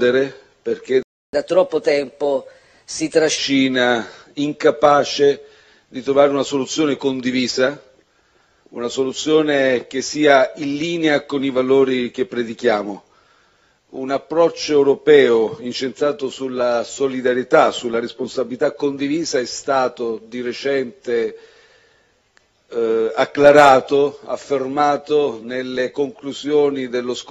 perché da troppo tempo si trascina incapace di trovare una soluzione condivisa, una soluzione che sia in linea con i valori che predichiamo un approccio europeo incentrato sulla solidarietà, sulla responsabilità condivisa è stato di recente eh, acclarato, affermato nelle conclusioni dello